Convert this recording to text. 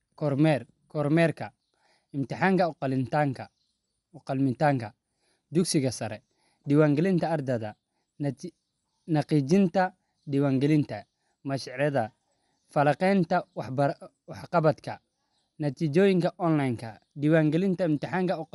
kormerka intixanka uqalantidha falaqenta wax qabada kormerka si ardeyda waxee ka faidheysatan fursaad ee ku